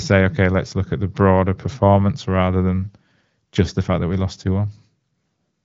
say, okay, let's look at the broader performance rather than just the fact that we lost 2 1?